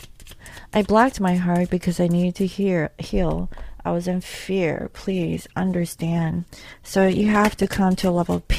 I blocked my heart because I needed to hear, heal. I was in fear. Please understand. So you have to come to a level of